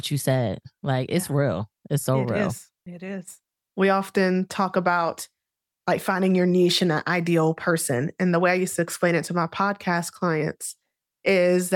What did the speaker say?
you said. Like it's yeah. real. It's so it real. Is. It is. We often talk about like finding your niche and an ideal person. And the way I used to explain it to my podcast clients is